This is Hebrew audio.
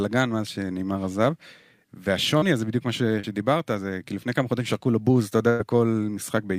ובלאגן מאז שנאמר עזב. והשוני הזה בדיוק מה ש, שדיברת, זה כי לפני כמה חודשים שרקו לו בוז, אתה יודע, בכל משחק